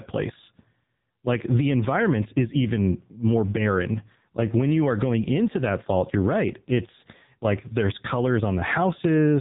place. Like the environment is even more barren. Like when you are going into that fault, you're right. It's like there's colors on the houses,